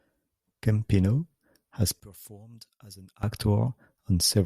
Campino has performed as an actor on several